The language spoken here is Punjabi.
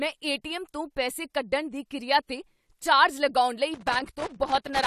ਮੈਂ ਏ.ਟੀ.ਐੱਮ. ਤੋਂ ਪੈਸੇ ਕੱਢਣ ਦੀ ਕਿਰਿਆ 'ਤੇ ਚਾਰਜ ਲਗਾਉਣ ਲਈ ਬੈਂਕ ਤੋਂ ਬਹੁਤ